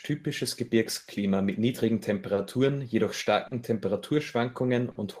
typisches Gebirgsklima mit niedrigen Temperaturen, jedoch starken Temperaturschwankungen und